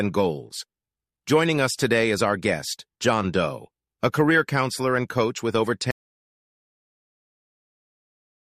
and goals. Joining us today is our guest, John Doe, a career counselor and coach with over 10